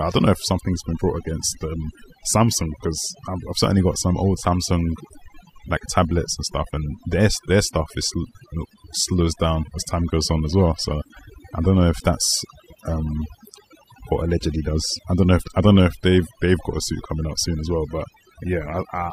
I don't know if something's been brought against um, Samsung, because I've, I've certainly got some old Samsung like tablets and stuff, and their, their stuff is slows down as time goes on as well. So I don't know if that's um or allegedly does. I don't know if I don't know if they've they've got a suit coming out soon as well, but yeah, I